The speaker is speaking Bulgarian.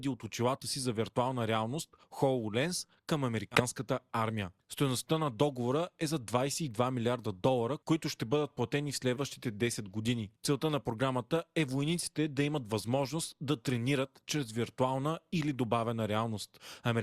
от очилата си за виртуална реалност HoloLens към американската армия. Стоеността на договора е за 22 милиарда долара, които ще бъдат платени в следващите 10 години. Целта на програмата е войниците да имат възможност да тренират чрез виртуална или добавена реалност.